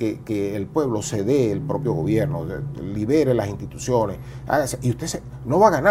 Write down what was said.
que, el pueblo se dé el propio gobierno, libere las instituciones, y usted no va a ganar,